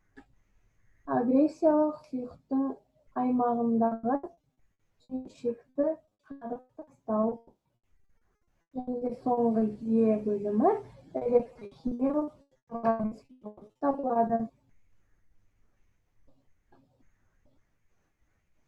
агрессиялық сұйықтың аймағындағы түйіншекті шығарып тастау және де соңғы е бөлімі электрохимиялық қорғаныс болып табылады